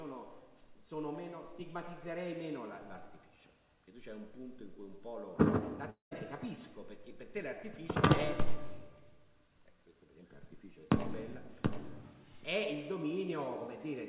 ho meno, stigmatizzerei meno l'artificio, perché tu c'è un punto in cui un po' lo... Naturalmente capisco, perché per te l'artificio è, eh, questo per esempio è artificio, questa è bella, è il dominio, come dire,